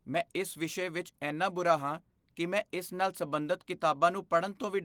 ਮੈਂ ਇਸ ਵਿਸ਼ੇ ਵਿੱਚ ਇੰਨਾ ਬੁਰਾ ਹਾਂ ਕਿ ਮੈਂ ਇਸ ਨਾਲ ਸਬੰਧਤ ਕਿਤਾਬਾਂ ਨੂੰ ਪੜਨ ਤੋਂ ਵੀ